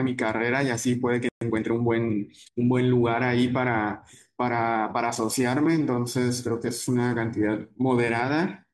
de mi carrera y así puede que encuentre un buen, un buen lugar ahí para, para, para asociarme, entonces creo que es una cantidad moderada.